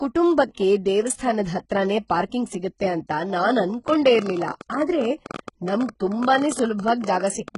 ಕುಟುಂಬಕ್ಕೆ ದೇವಸ್ಥಾನದ್ ಹತ್ರನೇ ಪಾರ್ಕಿಂಗ್ ಸಿಗುತ್ತೆ ಅಂತ ನಾನ್ ಅನ್ಕೊಂಡೆ ಇರ್ಲಿಲ್ಲ, ಆದ್ರೆ ನಮ್ಗ್‌ ತುಂಬಾನೇ ಸುಲಭ್ವಾಗ್ ಜಾಗ